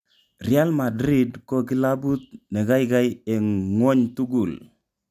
"Real Madrid ko kilabut nekaikai eng ngwony tugul..